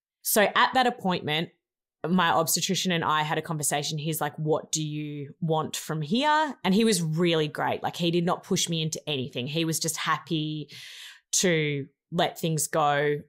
So at that appointment, my obstetrician and I had a conversation. He's like, What do you want from here? And he was really great. Like, he did not push me into anything. He was just happy to let things go